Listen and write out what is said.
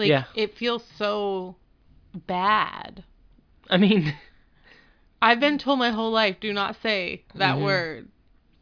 Like yeah. it feels so bad. I mean I've been told my whole life do not say that mm-hmm. word